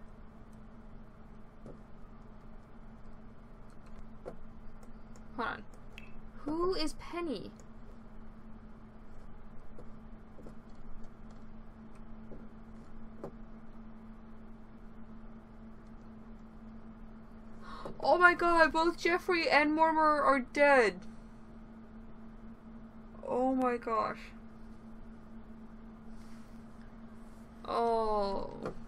Hold on. Who is Penny? Oh my god, both Jeffrey and Mortimer are dead. Oh my gosh. Oh,